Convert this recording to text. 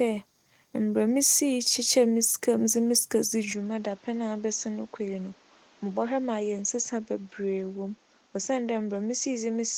dɛ, mbrɛ misii kyekyɛɛ me sika mu dze me sika dzii dwuma dapɛn a abasin kͻ no, mobohwɛ m'ayɛ nsesa beberee wͻ mu osiandɛ mbrɛ medze me